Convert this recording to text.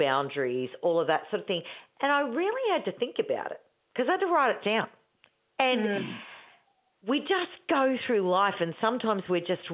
boundaries? All of that sort of thing. And I really had to think about it because I had to write it down. And mm. we just go through life, and sometimes we're just